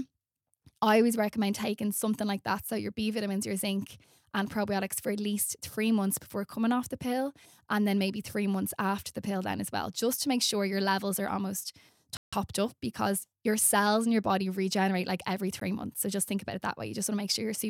I always recommend taking something like that. So your B vitamins, your zinc, and probiotics for at least three months before coming off the pill, and then maybe three months after the pill, then as well, just to make sure your levels are almost topped up because your cells in your body regenerate like every three months. So just think about it that way. You just want to make sure you're super